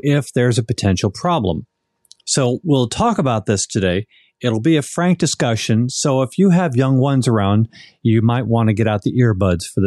if there's a potential problem. So we'll talk about this today. It'll be a frank discussion, so if you have young ones around, you might want to get out the earbuds for